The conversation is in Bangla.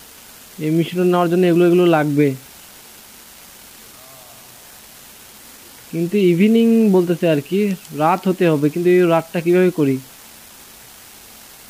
এই মিশন নেওয়ার জন্য এগুলো এগুলো লাগবে কিন্তু ইভিনিং বলতেছে আর কি রাত হতে হবে কিন্তু এই রাতটা কিভাবে করি